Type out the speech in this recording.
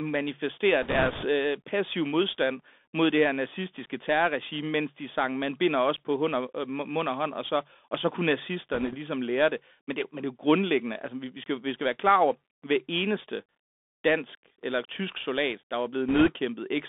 manifestere deres øh, passiv modstand mod det her nazistiske terrorregime, mens de sang, man binder også på hund og, øh, mund og hånd, og så, og så kunne nazisterne ligesom lære det. Men det, men det er jo grundlæggende, altså vi, vi, skal, vi skal være klar over, hver eneste dansk eller tysk soldat, der var blevet nedkæmpet